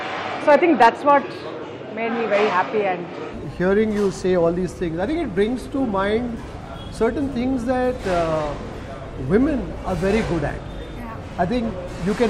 So I think that's what made me very happy and hearing you say all these things, I think it brings to mind certain things that uh, women are very good at. Yeah. I think you can